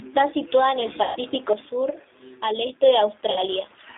está situada en el Pacífico Sur, al este de Australia.